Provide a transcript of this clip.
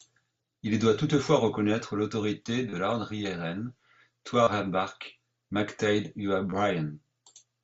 Il doit toutefois reconnaitre l'autorité de l'Ard ri Erenn Toirdhealbhach mac Taidgh Ua Briain.